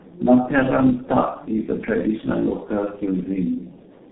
Nutella Tart IS A Traditional Local Cuisine